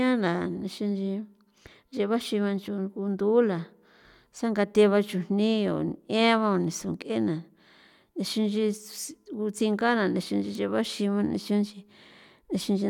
la nixin nchi nixin nchi nch'eba xiba xu gundula tsangathe ba chujnii o n'en ba o nisu nk'ena nixin nchi tsi utsingana nixin nchi nch'e ba xiba nixin nch'i